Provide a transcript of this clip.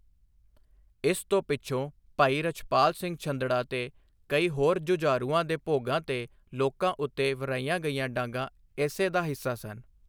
ਇਸ ਤੋਂ ਪਿੱਛੋਂ ਭਾਈ ਰਛਪਾਲ ਸਿੰਘ ਛੰਦੜਾਂ ਤੇ ਕਈ ਹੋਰ ਜੁਝਾਰੂਆਂ ਦੇ ਭੋਗਾਂ ਤੇ ਲੋਕਾਂ ਉੱਤੇ ਵਰ੍ਹਾਈਆਂ ਗਈਆਂ ਡਾਂਗਾ ਇਸੇ ਦਾ ਹਿੱਸਾ ਸਨ।